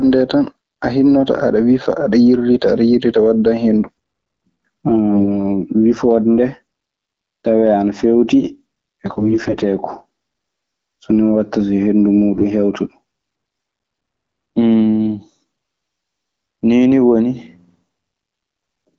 ndee tan, a hinnoto aɗa wifa, aɗa yirdita, aɗa yirdita waddan henndu. wifoode ndee tawee ana feewti e ko wifetee koo. So nii waɗta so henndu muuɗun hewta ɗun. Nii nii woni